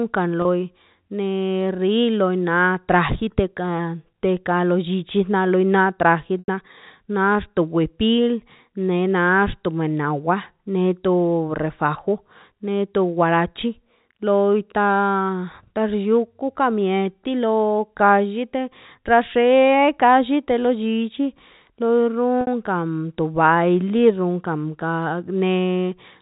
unkan loi ne rilo na atraji ne ka te kalo llichi na loi ni traje na na xto huipil na nexto ne mawa neto refajo neto huarachi loita warshuku an ti loi ka llete rashe ka llit te lo llichi lo runkan to baili runkan kab ne